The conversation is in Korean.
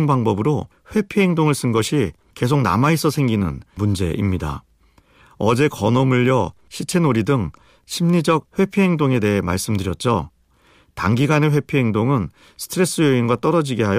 방법으로 회피 행동을 쓴 것이 계속 남아있어 생기는 문제입니다. 어제 건어물려 시체놀이 등 심리적 회피 행동에 대해 말씀드렸죠. 단기간의 회피 행동은 스트레스 요인과 떨어지게 하여